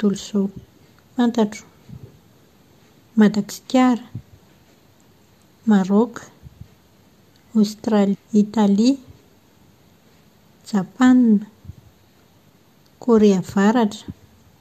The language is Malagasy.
tontolo izao fantatro. Madagasikara, Maroka, Aostralia, Italia, Japana, Korea Avaratra,